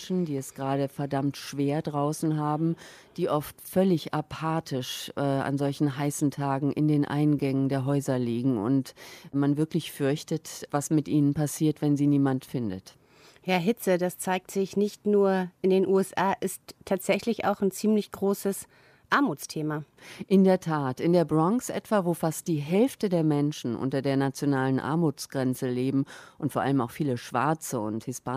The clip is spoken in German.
die es gerade verdammt schwer draußen haben, die oft völlig apathisch äh, an solchen heißen Tagen in den Eingängen der Häuser liegen und man wirklich fürchtet, was mit ihnen passiert, wenn sie niemand findet. Ja, Hitze, das zeigt sich nicht nur in den USA, ist tatsächlich auch ein ziemlich großes Armutsthema. In der Tat, in der Bronx etwa, wo fast die Hälfte der Menschen unter der nationalen Armutsgrenze leben und vor allem auch viele schwarze und hispanische